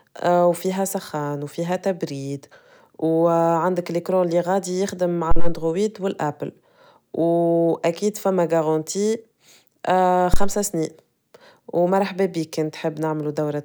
وفيها سخان وفيها تبريد وعندك ال يخدم مع و أكيد خمس سنين ومرحبا بيك كنتحب نعملو دورة